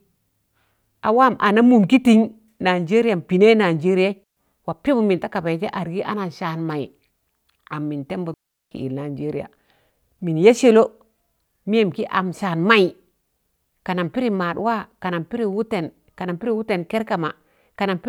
awaam anam mụụm gịtịn nanjeriya pịnẹị nangeriyai wapịbụm mịn ta kabaịjẹ argị ana saan maị am mịn tẹbụdgọn kịyịl nanjeriya mịn ya sẹlọ mịyịm kị am saan maị kanan pịdị maadwa kanan pịdị wụtẹn, kanan pịdị wụtẹn kẹr kama, kanan